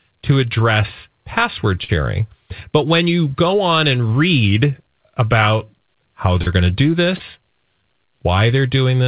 to address password sharing. But when you go on and read about how they're going to do this, why they're doing